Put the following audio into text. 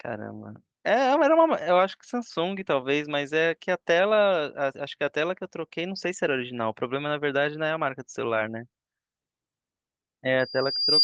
Caramba. É, era uma, eu acho que Samsung talvez, mas é que a tela, a- acho que a tela que eu troquei, não sei se era original. O problema na verdade não é a marca do celular, né? É a tela que trocou.